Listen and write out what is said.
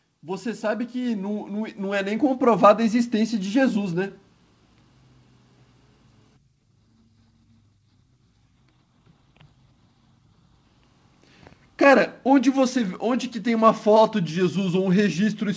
você sabe que não, não, não é nem comprovada a existência de Jesus, né? Cara, onde você, onde que tem uma foto de Jesus ou um registro